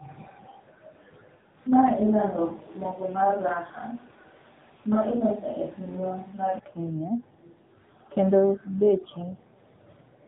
Mae ilando mogo mar Raha, ma iloso e pinywa mar Kenya. Kendo beche